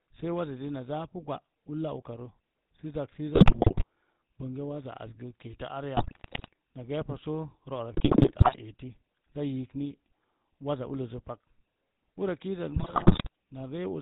sei wazizi na zaapu gwa abla ukarə, sə zak sə za doo, bongə waza azgə keetə araya? Pa ge̱e̱pa soo ro'ra kim rət áá eti. zaa yiik ni waza ulloz paku ura kii zaz ma na ree